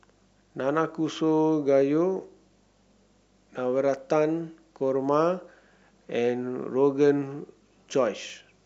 Nanakusa Gayu Navratan Korma and Rogan Josh